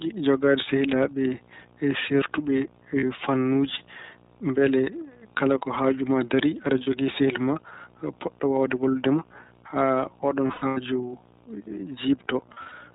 jogaade sehilaaɓe seertuɓe fannuuji mbele kala ko haaju ma dari aɗa jogii sehil ma potɗo waawde wallude ma haa ooɗoon haaju jiiɓto.